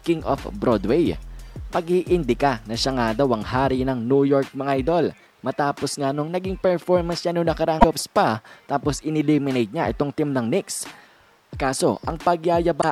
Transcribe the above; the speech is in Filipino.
King of Broadway. Pag-iindika na siya nga daw ang hari ng New York mga idol Matapos nga nung naging performance niya noong nakaraang playoffs pa tapos ineliminate niya itong team ng Knicks. Kaso, ang pagyayabang nga